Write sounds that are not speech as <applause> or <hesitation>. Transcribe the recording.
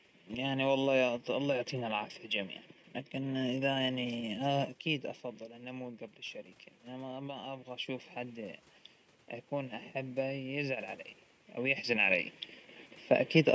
الله يحميه ويحفظه ويبارك بعمره <hesitation> ترى ما فينى أحيا لحظة من بعده اصلا، ما بتخيل حياتى بدونه، وما عندى قابلية لتحمل